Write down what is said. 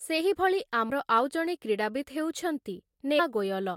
ସେହିଭଳି ଆମର ଆଉ ଜଣେ କ୍ରୀଡ଼ାବିତ୍‌ ହେଉଛନ୍ତି ନେହା ଗୋୟଲ ।